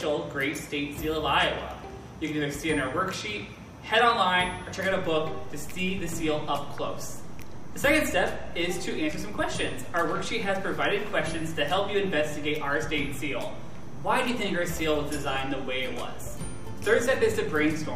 Great State Seal of Iowa you can either see in our worksheet, head online, or check out a book to see the seal up close. The second step is to answer some questions. Our worksheet has provided questions to help you investigate our state seal. Why do you think our seal was designed the way it was? Third step is to brainstorm.